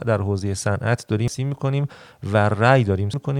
در حوزه صنعت داریم بررسی میکنیم و رأی داریم میکنیم